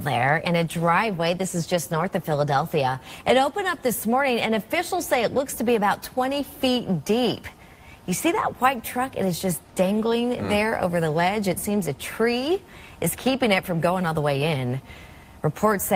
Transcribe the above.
there in a driveway. This is just north of Philadelphia. It opened up this morning, and officials say it looks to be about 20 feet deep. You see that white truck? It is just dangling mm. there over the ledge. It seems a tree is keeping it from going all the way in. Reports say